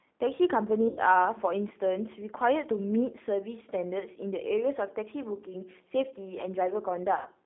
taxi companies are for instance required to meet service standards in the areas of taxi booking safety and driver conduct